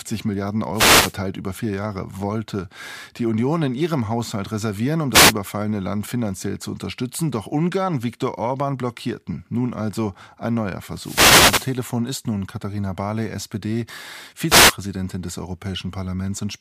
50 Milliarden Euro verteilt über vier Jahre wollte die Union in ihrem Haushalt reservieren, um das überfallene Land finanziell zu unterstützen. Doch Ungarn, Viktor Orban blockierten. Nun also ein neuer Versuch. Und am Telefon ist nun Katharina Barley, SPD, Vizepräsidentin des Europäischen Parlaments und